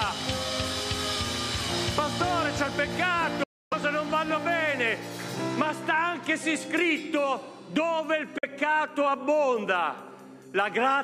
Pastore, c'è il peccato, cose non vanno bene ma sta anche se scritto dove il peccato abbonda, la grazia